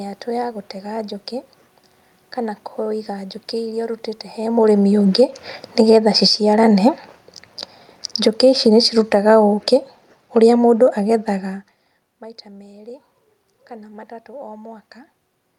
mĩatũ ya gũtega njũkĩ, kana kũiga njũkĩ iria ũrutĩte he mũrĩmi ũngĩ nĩ getha ciciarane. Njũkĩ ici nĩ cirutaga ũkĩ ũrĩa mũndũ agethaga maita merĩ kana matatũ o mwaka